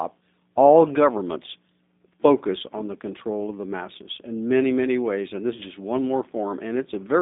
All governments focus on the control of the masses in many many ways, and this is just one more form, and it's a very